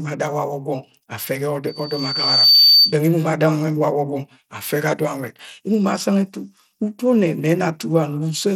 ma ada wa wọ gwọng ga ọdọm agagara bẹng emo ma ada wawọ gwọng afẹ ga dọng anwẹd. Emo ma asang ẹtu, utu ọnnẹ mẹ ẹnạ yẹ anugo utu